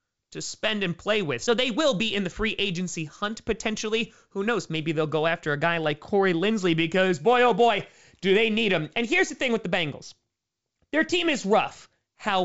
spend and play with. So they will be in the free agency hunt potentially. Who knows? Maybe they'll go after a guy like Corey Linsley because, boy, oh boy, do they need him. And here's the thing with the Bengals their team is rough.